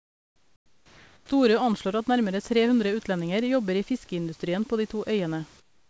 Storø anslår at nærmere 300 utlendinger jobber i fiskeindustrien på de to øyene.